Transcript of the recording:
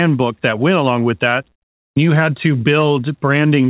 book that went along with that you had to build branding